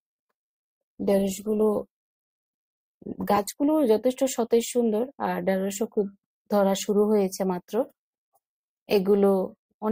ঢেঁড়সগুলো গাছগুলো যথেষ্ট সতেজ সুন্দর আর ঢেঁড়সও খুব ধরা শুরু হয়েছে মাত্র এগুলো